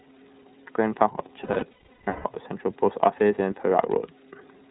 Grand Park Orchard Bukit Merah Central Post Office and Perak Road